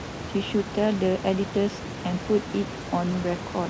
he should tell the editors and put it on record